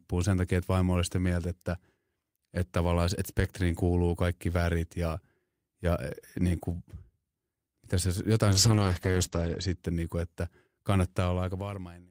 kimppuun sen takia, että vaimo oli sitä mieltä, että, että tavallaan että spektriin kuuluu kaikki värit ja, ja eh, niin kuin, tässä jotain se sanoi ehkä jostain sitten, niin kuin, että kannattaa olla aika varma ennen